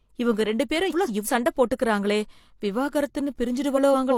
இவங்க ரெண்டு பேரும் இவ்ளோ சண்டை போட்டுக்கறாங்களே... விவாகரத்துன்னு பிரிஞ்சிடுவாங்களோ..